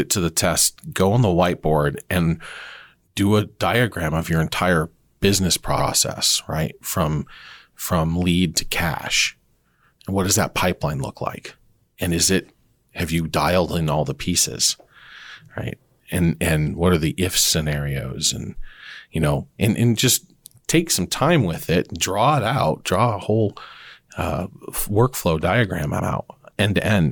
it to the test. Go on the whiteboard and do a diagram of your entire business process, right? From, from lead to cash. And what does that pipeline look like? And is it, have you dialed in all the pieces? Right. And, and what are the if scenarios and you know, and, and just take some time with it, draw it out, draw a whole uh, workflow diagram out end to end